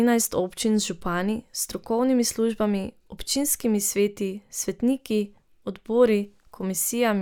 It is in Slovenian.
trinajst občin z župani, strokovnimi službami, občinskimi sveti, svetniki, odbori, komisijami,